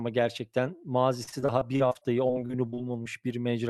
ama gerçekten mazisi daha bir haftayı on günü bulmamış bir